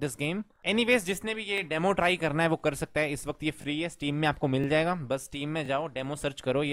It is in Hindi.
this game. Anyways, जिसने भी ये डेमो ट्राई करना है वो कर सकता है इस वक्त ये फ्री है स्टीम में आपको मिल जाएगा बस स्टीम में जाओ डेमो सर्च करो ये